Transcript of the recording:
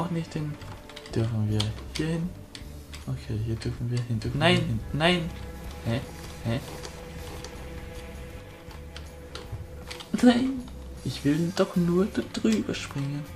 nicht hin. Dürfen wir hier hin? Okay, hier dürfen wir hin. Nein! Hä? Nein! Ich will doch nur da drüber springen.